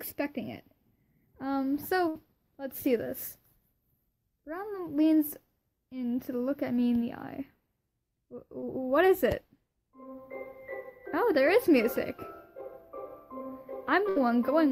expecting it. Um, so let's see this. Ran leans in to look at me in the eye. W what is it? Oh, there is music. I'm the one going